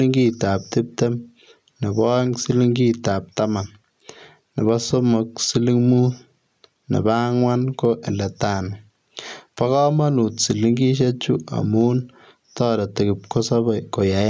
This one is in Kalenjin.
silingitab tiptem, neboo oeng ko silingitab taman, nebo somok ko silimut, nebo angwan ko elatano, bo komonut silingisiechu amun toreti kipkosobe koyaen